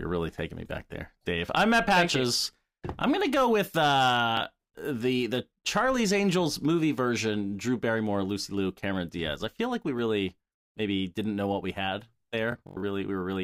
You're really taking me back there, Dave. I'm at Patches. I'm gonna go with uh, the the Charlie's Angels movie version. Drew Barrymore, Lucy Liu, Cameron Diaz. I feel like we really maybe didn't know what we had there. We're really we were really